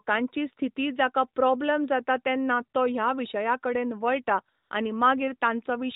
लोकांची स्थिती जाका प्रोब्लम जाता तेन्ना तो ह्या विशया कडेन वळटा आनी मागीर तांचो